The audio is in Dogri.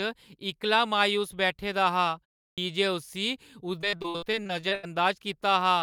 च इक्कला मायूस बैठे दा हा की जे उस्सी उसदे दोस्तें नजरअंदाज कीता हा।